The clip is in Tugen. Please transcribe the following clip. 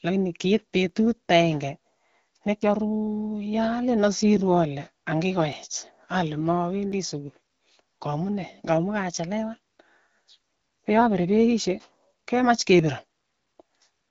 lakini kiit petut aeng'e nekyaruuu yaleen asiru ale ang'ikoech, ale mawendi sukul, kamu ne, ng'amu kachelewan, koi aperperishe kemach kepiro,